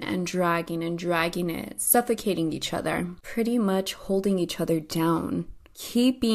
and dragging and dragging it, suffocating each other, pretty much holding each other down, keeping